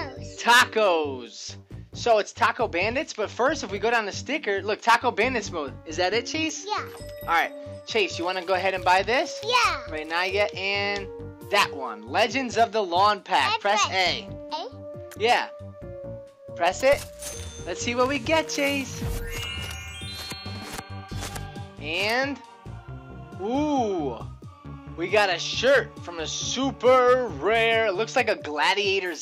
Tacos. Tacos. So it's Taco Bandits, but first, if we go down the sticker, look, Taco Bandits mode. Is that it, Chase? Yeah. All right, Chase, you want to go ahead and buy this? Yeah. Right now, you get in that one. Legends of the Lawn Pack. Press A. A? Yeah. Press it. Let's see what we get, Chase. And... Ooh. We got a shirt from a super rare... looks like a gladiator